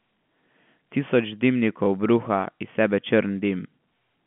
Tisoč dimnikov bruha iz sebe črn dim.